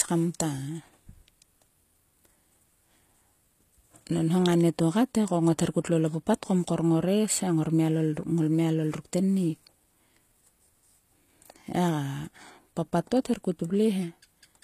kamta nonhong anieto kat e. Ko ngot her kut lol o papat mkor ngores he. Ngormialo ngolmialol ruk tennik. He a papatâ to ther kut vle he.